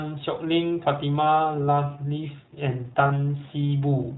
Sow Lin Fatimah Lateef and Tan See Boo